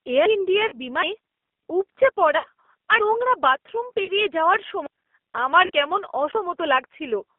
Air ইন্ডিয়ার বিমানে উপচে পড়া আর নোংরা বাথরুম পেরিয়ে যাওয়ার সময় আমার কেমন অসুস্থ মতো লাগছিলো।